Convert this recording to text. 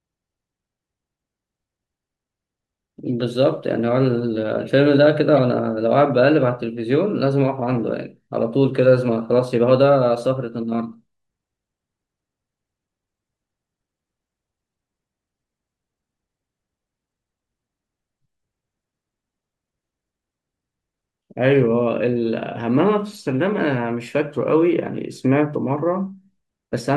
بالظبط يعني هو ال- الفيلم ده كده وانا لو قاعد بقلب على التلفزيون لازم اقف عنده يعني على طول كده لازم خلاص يبقى هو ده سهرة النهاردة ايوه الهمام في امستردام انا مش فاكره قوي يعني سمعته مره بس انا